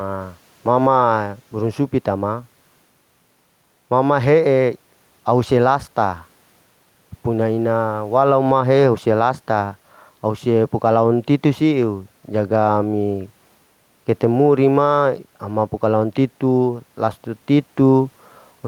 ha, ma ma burung supitama, ma ma he e au selasta, puna ina walau ma heu selasta, au se pukalau titi siu jaga ami ketemu rima, ama puka lauun titu, lasturenu titu,